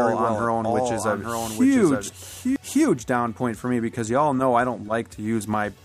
very well at all on her own, which is a huge, huge down point for me because y'all know I don't like to use my